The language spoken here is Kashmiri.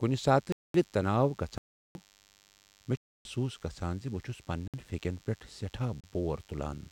کُنہِ ساتہٕ ییلہِ تناو گژھان مےٚ محسوس گژھان ز بہٕ چُھس پنٛنین فیٚکین پیٹھ سیٚٹھاہ بور تُلان۔